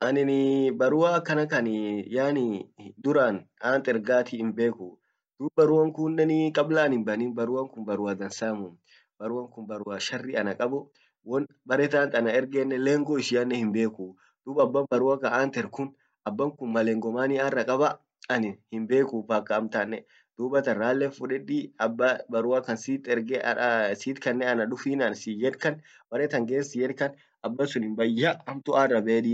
anin barua akana kan yaani duran antergaati himbeku dub barua kunnen kabla anin himbanin baruan kun barua dansamuu baruan kun barua sharri anakabu won bare tant anaergennen lengo ishianne himbekuu duub abba barua anterg kun abban kun malengo maani arra kaba anin himbekuu paka amtaanne dubatan ralle fudeddi abba barua ansiit erge ee siitkanne anadufiin siiyed kan abba sunin bayyahamtu arrabeediinii